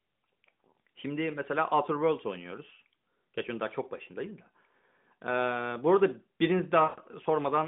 Şimdi mesela Outer Worlds oynuyoruz. Gerçi onun daha çok başındayız da. Ee, bu arada biriniz daha sormadan